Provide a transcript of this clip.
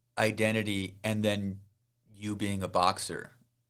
identity and then you being a boxer?